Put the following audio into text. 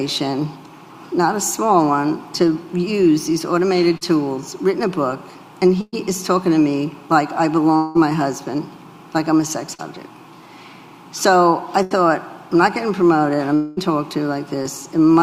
not a small one, to use these automated tools, written a book, and he is talking to me like I belong my husband, like I'm a sex object. So I thought, I'm not getting promoted, I'm talked to like this, it might